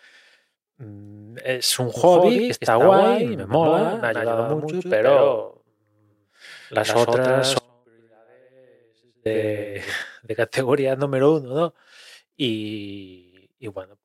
Mm, es un hobby que está guay, me mola, me ha ayudado mucho, pero las otras son de, categoría número uno, ¿no? Y, y, bueno,